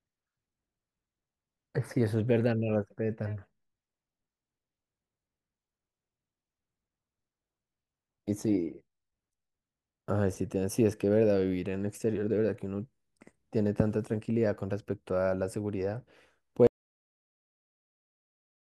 Sí, eso es verdad, no respetan. Y sí, ay, sí, te- sí, es que verdad, vivir en el exterior, de verdad que uno tiene tanta tranquilidad con respecto a la seguridad. Puede